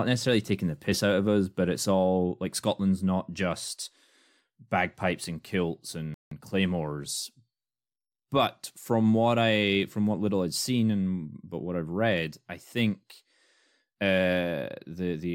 necessarily taking the piss out of us, but it's all like Scotland's not just bagpipes and kilts and claymores. But from what I from what little I'd seen and but what I've read, I think uh, the the